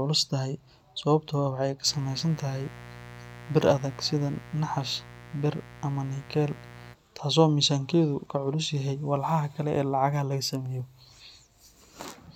culustahay sababtoo ah waxay ka samaysan tahay bir adag sida naxaas, bir, ama nikkel, taas oo miisaankeedu ka culus yahay walxaha kale ee lacagaha laga sameeyo.